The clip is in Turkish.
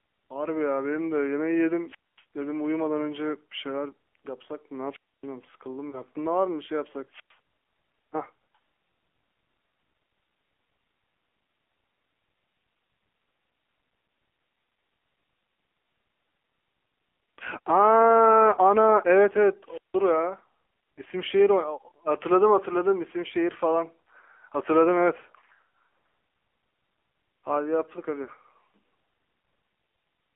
Harbi ya benim de yemeği yedim. Dedim uyumadan önce bir şeyler yapsak mı ne bilmiyorum. Sıkıldım Aklında var mı bir şey yapsak? Hah. Aa, ana evet evet ya. İsim şehir o- hatırladım hatırladım isim şehir falan. Hatırladım evet. Hadi yaptık hadi.